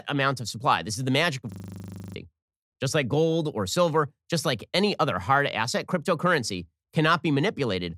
amount of supply. This is the magic of Just like gold or silver, just like any other hard asset, cryptocurrency cannot be manipulated